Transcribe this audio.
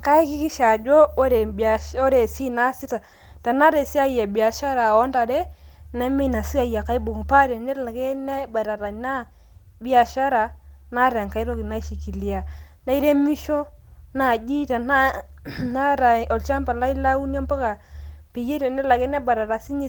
kaakikisha ajo ore emb ore esiaai naasita ,tenaata esiai e biashara ontare neme ina siai ake aibung paa tenelo ake nebatata ina biashara naata enkae toki naishikilia. nairemisho naji tenaa kaata olchamba laitaynyie impuka peyie tenelo ake nebatata